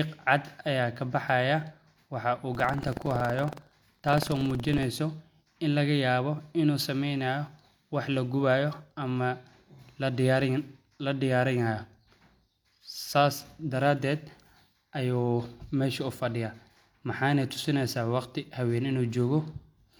cad ayaa ka baxaaya. Waxa u gacanta ku haayo taas oo muujinayso in laga yaabo inuu sameynayo wax la gubaayo ama la dhiyaarin la dhiyaarinayo saas daraadeed ayuu meesha u fadhiyaa. Maxaanayu tusinaysaa waqti habeen-in uu joogo